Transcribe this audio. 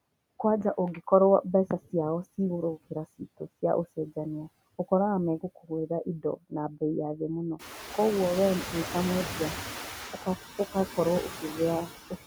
kwanja ũngĩkorwo mbeca ciao ciĩ igũrũ gũkĩra citũ cia ũcenjania, ũkoraga megũkũgũrĩra indo na mbei ya thĩ mũno, kwa ũguo we wĩtamwendia, ũgakorwo ũkĩgĩa,